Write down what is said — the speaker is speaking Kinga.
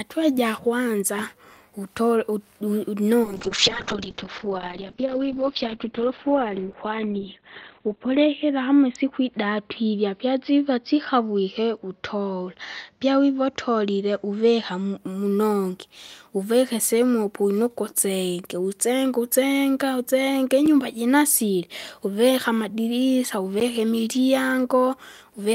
ihatua jakwanza utole udui- unongi ifyatule itofwari, apyawivu ufyatwe itorofwari wukwanika, wupulikira kam isiku idatu ivi, apyasiva sikavwike utola, pyawiva utolile uvika mu- munongi, uvike sehemu puinukusenge usenge usenga usenge inyumba jinasile. Uvika amadirisa, uvika imiliango, uvika